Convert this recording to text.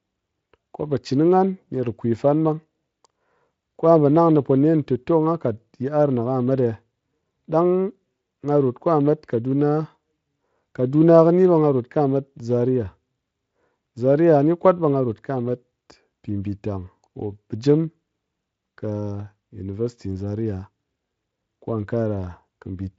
ko po chin ghan ner kwi fan ɓang ko ghan po nang kɨné po nen té to gha kat yit'ar ne ka mat ɗe, ɗang gha rot ka mat kaduna, kaduna kɨnyi ba rot ka mat zaria, zaria nyi kwat ɓe gha rot ko gha mat mpi mbitang ko bɨjɨm ka university zaria ko a kara mbitáng